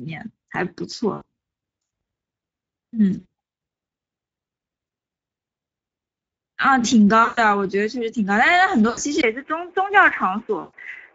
面，还不错。嗯。啊，挺高的，我觉得确实挺高，但是很多其实也是宗宗教场所，